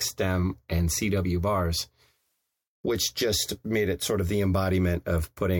stem and CW bars, which just made it sort of the embodiment of putting